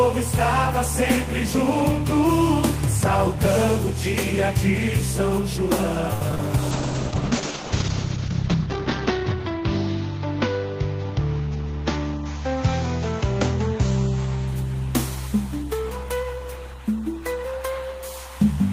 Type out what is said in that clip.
povo estava sempre junto, saltando o dia de São João.